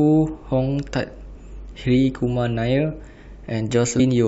Foo Hong Tatt Hri Kumar Nair and Joscelin